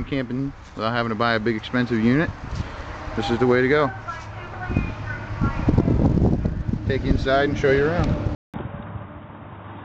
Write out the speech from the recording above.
camping without having to buy a big expensive unit, this is the way to go. Take you inside and show you around.